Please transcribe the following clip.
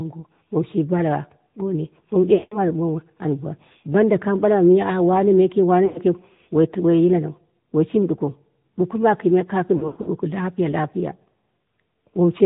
ɓongo, wom shi balagha ɓoni, wom ɗe ɓongo an ba, banda kang ɓala ma miya wane me keu wane keu woi woi yinorau woishimi ɗukon ɗuko mɨ aku yimai ka gɨn duwowo ku ɗuwoku lapiya lapiya, wom she